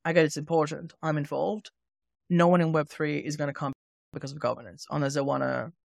I get it's important. I'm involved. No one in Web three is going to come because of governance, unless they want to